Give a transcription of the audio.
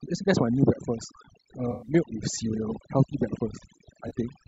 that's that's my new breakfast err milk with cereal healthy breakfast I think